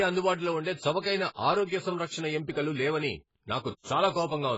అందుబాటులో ఉండే చవకైన ఆరోగ్య సంరక్షణ ఎంపికలు లేవని నాకు చాలా కోపంగా